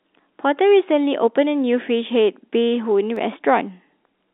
Porter recently opened a new fish head Bee Hoon restaurant